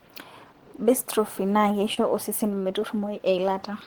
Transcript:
bestrophin naa keisho osesen meturumoi eilata